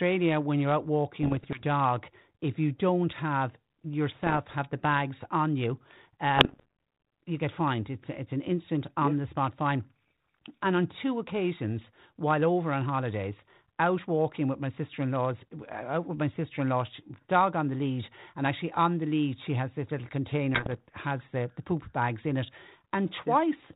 Australia, when you're out walking with your dog, if you don't have yourself have the bags on you, um, you get fined. It's it's an instant on the spot fine. And on two occasions, while over on holidays, out walking with my sister in law's uh, out with my sister in law dog on the lead, and actually on the lead she has this little container that has the, the poop bags in it. And twice